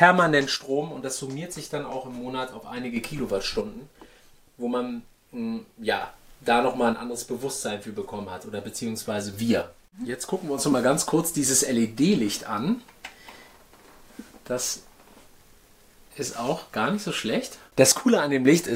permanent Strom und das summiert sich dann auch im Monat auf einige Kilowattstunden, wo man, mh, hm, ja, da nochmal ein anderes Bewusstsein für bekommen hat oder beziehungsweise wir. Jetzt gucken wir uns nochmal ganz kurz dieses LED-Licht an. Das ist auch gar nicht so schlecht. Das Coole an dem Licht ist